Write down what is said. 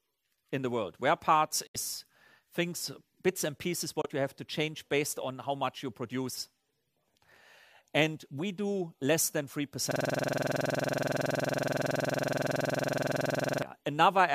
in the world. Wear parts is things, bits and pieces, what you have to change based on how much you produce. And we do less than 3% there. Another